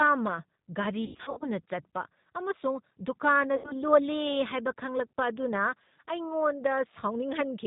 ꯆꯥꯝꯃ ꯒꯥꯔꯤ ꯊꯧꯗꯨꯅ ꯆꯠꯄ ꯑꯃꯁꯨꯡ ꯗꯨꯀꯥꯟ ꯂꯣꯜꯂꯦ ꯍꯥꯏꯕ ꯈꯪꯂꯛꯄ ꯑꯗꯨꯅ ꯑꯩꯉꯣꯟꯗ ꯁꯥꯎꯅꯤꯡꯍꯟꯈꯤ,